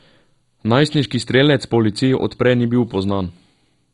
Najstniški strelec policiji od prej ni bil poznan.